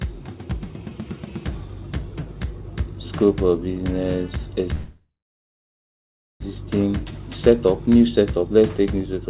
scope of business, existing setup, new setup. Let's take new setup.